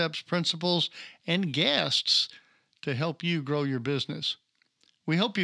principles, and guests to help you grow your business. We hope